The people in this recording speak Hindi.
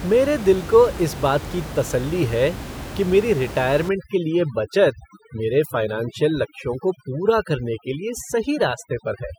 मेरे दिल को इस बात की तसल्ली है कि मेरी रिटायरमेंट के लिए बचत मेरे फ़िनांशियल लक्ष्यों को पूरा करने के लिए सही रास्ते पर है।